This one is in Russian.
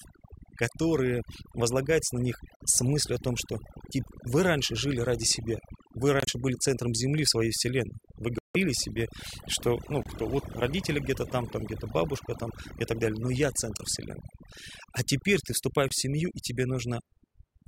которые возлагаются на них с мыслью о том, что типа, вы раньше жили ради себя – вы раньше были центром Земли в своей вселенной. Вы говорили себе, что, ну, кто, вот родители где-то там, там где-то бабушка там и так далее, но я центр вселенной. А теперь ты вступаешь в семью, и тебе нужно